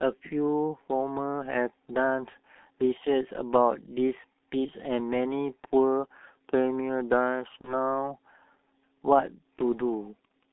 A few farmers have dance research about these pests and many poor dance know what to do